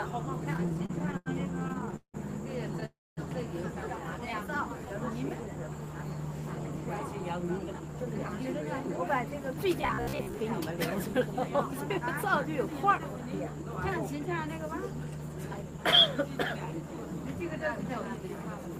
我把这个最佳的位置给你们留着了，个好就有这样形象那个吗？你这个你这个真漂亮。